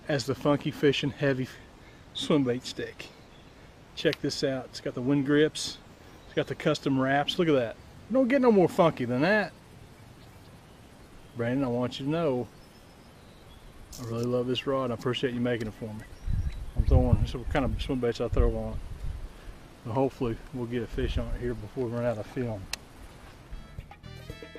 as the funky fishing heavy swim bait stick. Check this out. It's got the Winn grips. It's got the custom wraps. Look at that. don't get no more funky than that. Brandon, I want you to know I really love this rod and I appreciate you making it for me. I'm throwing some kind of swim baits I throw on hopefully we'll get a fish on it here before we run out of film.